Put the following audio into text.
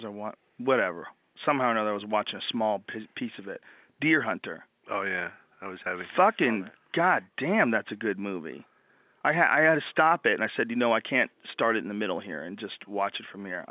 I what? Whatever. Somehow or another, I was watching a small p- piece of it. Deer Hunter. Oh yeah, I was having fucking god damn. That's a good movie. I ha- I had to stop it and I said, you know, I can't start it in the middle here and just watch it from here.